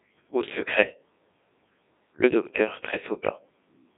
au secret … Le docteur tressauta.